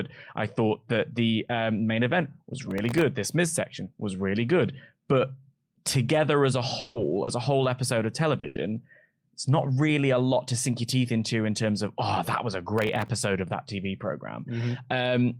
I thought that the um, main event was really good. This Miz section was really good. But together as a whole, as a whole episode of television, it's not really a lot to sink your teeth into in terms of oh that was a great episode of that TV program. Mm-hmm. Um,